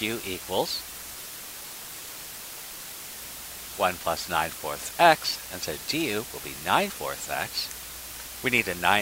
u equals 1 plus 9 fourths x, and so du will be 9 fourths x. We need a 9